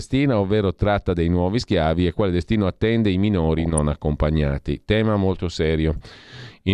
ovvero tratta dei nuovi schiavi e quale destino attende i minori non accompagnati. Tema molto serio.